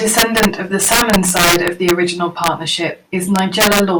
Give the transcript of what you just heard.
descendant of the Salmon side of the original partnership is Nigella